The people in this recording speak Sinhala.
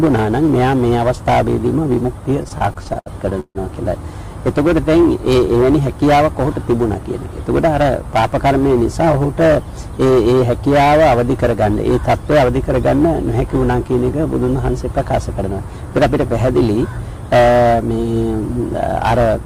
නොතිබුණා නම් මෙයා මේ අවස්ථාවේදීම විමුක්තිය සාක්ෂාත් කරනවා කියලා. එතකොට දැන් ඒ එවැනි හැකියාවක් ඔහුට තිබුණා කියන එක. එතකොට අර පාප කර්මය නිසා ඔහුට ඒ ඒ හැකියාව අවදි කරගන්න, ඒ தත්ත්වය අවදි කරගන්න නොහැකි වුණා කියන එක බුදුන් වහන්සේ ප්‍රකාශ කරනවා. ඒකට අපිට පැහැදිලි මේ අර